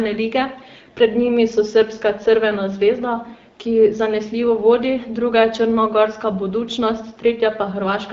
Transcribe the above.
lige, pred njimi so srbska Crvena Zvezda, ki zanesljivo vodi, druga je črnogorska Budućnost, tretja pa hrvaška